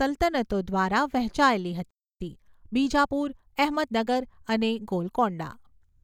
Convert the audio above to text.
સલ્તનતો દ્વારા વહેંચાયેલી હતી, બીજાપુર, અહમદનગર અને ગોલકોંડા.